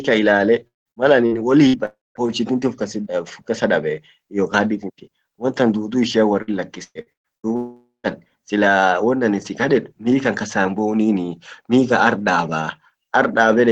kan ilale malanin wollipa pochi tinti uf kasit dabe uf kasa babe iyo kadi tinti wontan dudu ishia worrit lakise dubbatan silaa won an sikaded mii kan kasa himbonini mii kan ar dabaa, ardabe